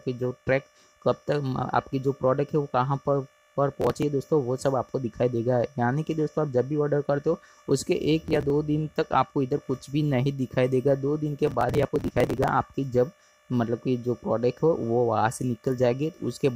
कि जो ट्रैक कब तक आपकी जो प्रोडक्ट है वो कहाँ पर पर पहुँची है दोस्तों वो सब आपको दिखाई देगा यानी कि दोस्तों आप जब भी ऑर्डर करते हो उसके एक या दो दिन तक आपको इधर कुछ भी नहीं दिखाई देगा दो दिन के बाद ही आपको दिखाई देगा आपकी जब मतलब कि जो प्रोडक्ट हो वो वहाँ से निकल जाएगी उसके